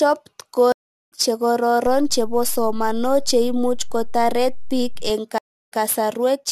tkorik che kororon cheposomano cheimuchi kotaret pik eng'kasarwek